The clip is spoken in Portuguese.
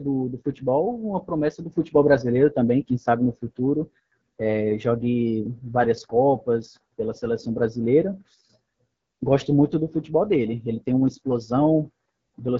do, do futebol, uma promessa do futebol brasileiro também, quem sabe no futuro, é, jogue várias copas pela seleção brasileira. Gosto muito do futebol dele, ele tem uma explosão,